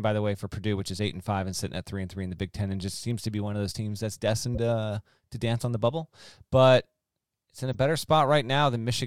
by the way for Purdue, which is eight and five and sitting at three and three in the Big Ten, and just seems to be one of those teams that's destined to uh, to dance on the bubble. But it's in a better spot right now than Michigan